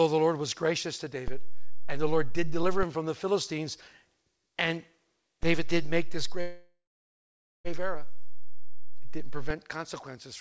the Lord was gracious to David, and the Lord did deliver him from the Philistines, and David did make this grave error. It didn't prevent consequences